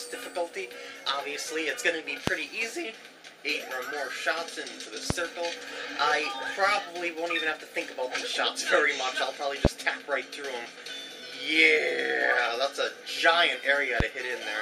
difficulty. Obviously, it's going to be pretty easy. Eight or more shots into the circle. I probably won't even have to think about these shots very much. I'll probably just tap right through them. Yeah, that's a giant area to hit in there